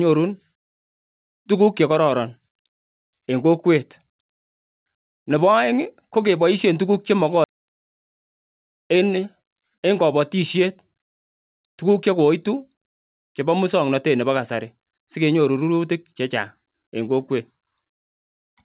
kenyorun tukuk chekororon eng kokwet Nebo aeng kokeboishe tukuk chemagatin en kabatishet tukuk chekoitu chebo muswoknotet Nebo kasari sikenyoru rurutik chechang eng kokwet